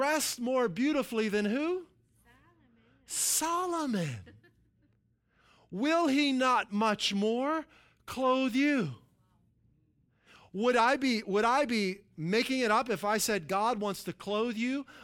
dressed more beautifully than who? Solomon. Will he not much more clothe you? Would I be would I be making it up if I said God wants to clothe you